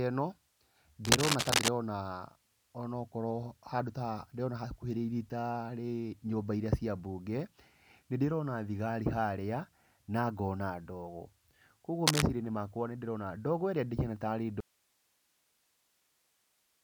ĩno, ndĩrona ta ndĩrona o na okorwo, handũ ta ndĩrona hakuhĩrĩirie ta arĩ nyũmba iria cia mbunge. Nĩ ndĩrona thigari harĩa na ngona ndogo. Kwoguo meciria-inĩ makwa nĩ ndĩrona ndogo ndĩhiana ta arĩ ndogo ĩikagio